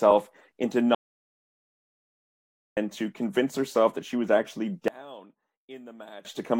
herself into not and to convince herself that she was actually down in the match to come